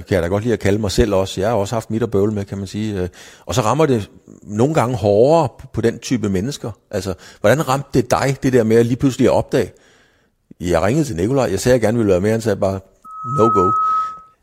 kan jeg da godt lide at kalde mig selv også, jeg har også haft mit at bøvle med, kan man sige, øh, og så rammer det nogle gange hårdere på den type mennesker. Altså, hvordan ramte det dig, det der med at lige pludselig opdage? Jeg ringede til Nikolaj, jeg sagde, at jeg gerne ville være med, han sagde bare, no go.